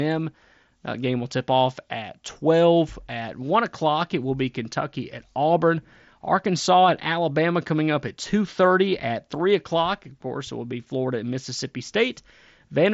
A&M. That game will tip off at 12. At 1 o'clock, it will be Kentucky at Auburn. Arkansas at Alabama coming up at 2.30. At 3 o'clock, of course, it will be Florida and Mississippi State.